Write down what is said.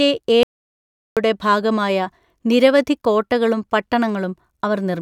ഭാഗമായ നിരവധി കോട്ടകളും പട്ടണങ്ങളും അവർ